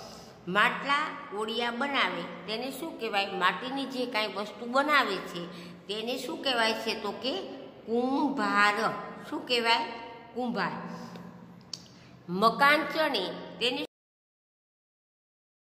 માટલા ઓળિયા બનાવે તેને શું કહેવાય માટીની જે કાંઈ વસ્તુ બનાવે છે તેને શું કહેવાય છે તો કે કુંભાર શું કહેવાય કુંભાર મકાન ચણે તેને